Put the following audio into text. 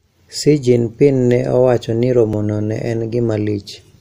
Xi Jinping ne owacho ni romono ne en gima lich.